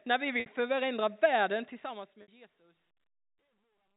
när vi vill förändra världen tillsammans med Jesus, det är våra